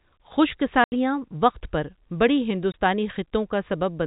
خشک سالیاں وقت پر بڑی ہندوستانی خطوں کا سبب